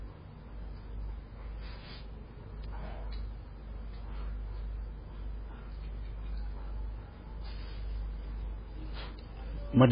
ma